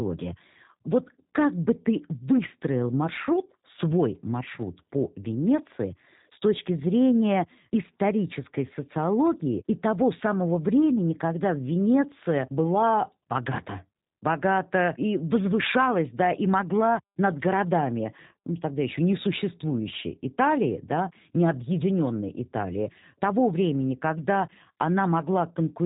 «Травелогия», вот как бы ты выстроил маршрут, свой маршрут по Венеции с точки зрения исторической социологии и того самого времени, когда Венеция была богата? богата и возвышалась, да, и могла над городами, ну, тогда еще несуществующей Италии, да, не объединенной Италии, того времени, когда она могла